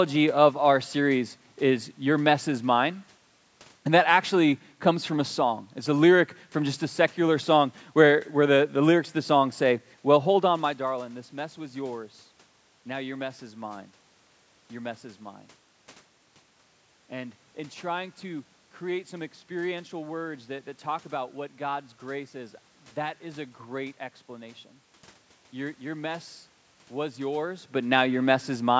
of our series is your mess is mine and that actually comes from a song. It's a lyric from just a secular song where, where the, the lyrics of the song say, Well, hold on, my darling, this mess was yours. Now your mess is mine. Your mess is mine. And in trying to create some experiential words that, that talk about what God's grace is, that is a great explanation. Your, your mess was yours, but now your mess is